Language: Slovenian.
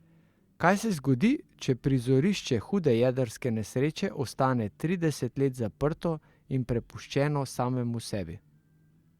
Kaj se zgodi, če prizorišče hude jedrske nesreče ostane trideset let zaprto in prepuščeno samemu sebi?